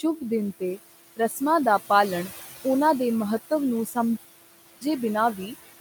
ਸ਼ੁਭ ਦਿਨ 'ਤੇ ਰਸਮਾਂ ਦਾ ਪਾਲਣ, ਉਨ੍ਹਾਂ ਦੇ ਮਹੱਤਵ ਨੂੰ ਸਮਝੇ ਬਿਨਾ ਵੀ